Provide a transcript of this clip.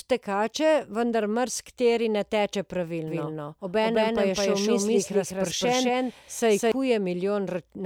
tekače, vendar marsikateri ne teče pravilno, obenem pa je še v mislih razpršen, saj kuje milijon